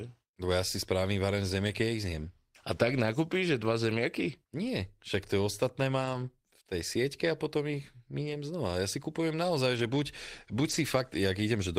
Lebo ja si spravím varen zemiaky a ich zjem. A tak nakúpíš, že dva zemiaky? Nie, však to ostatné mám v tej sieťke a potom ich miniem znova. Ja si kupujem naozaj, že buď, buď si fakt, jak idem že do